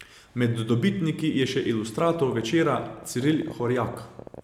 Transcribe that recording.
Med dobitniki je še ilustrator Večera Ciril Horjak.